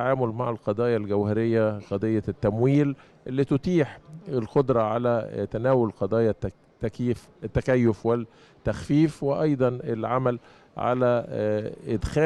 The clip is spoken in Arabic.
مع القضايا الجوهريه قضيه التمويل اللي تتيح القدره على تناول قضايا التكييف التكيف والتخفيف وايضا العمل على آه، ادخال